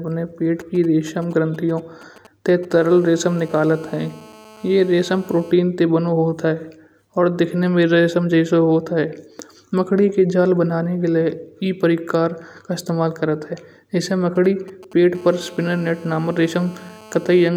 अपनी पीठ की रेशम ग्रंथियों ते तरल रेशम निकालत ह। येह रेशम प्रोटीन ते बना होत ह। येह दिखने म रेशम जैसो होत ह। मकड़ी के जाल बनाने के लिए ए प्रकार का इस्तमाल करात ह। इसे मकड़ी पीठ पर इसेपत नामक रेशम कताई आंग